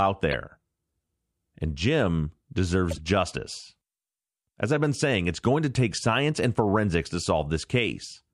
out there. And Jim deserves justice. As I've been saying, it's going to take science and forensics to solve this case.